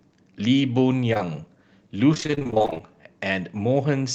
Lee Boon Yang Lucien Wang and Mohan